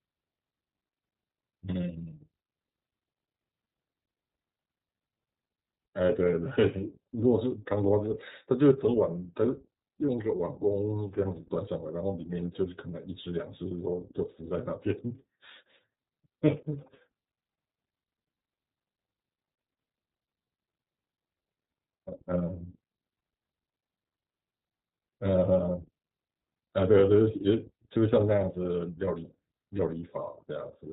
嗯，哎，对对，如果是汤的话是，它就整碗，它用一个碗公这样子端上来，然后里面就是可能一只两只，然后就浮在那边。嗯嗯嗯啊，对，就是也就像那样子的料理料理法这样子，